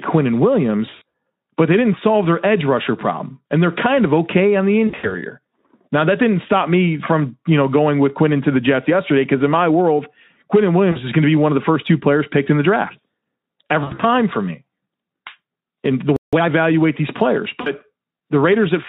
Quinnen Williams, but they didn't solve their edge rusher problem, and they're kind of okay on the interior. Now that didn't stop me from you know going with Quinn into the Jets yesterday because in my world, Quinnen Williams is going to be one of the first two players picked in the draft every time for me in the way I evaluate these players. But the Raiders at